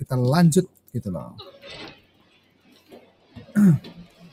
kita lanjut gitu loh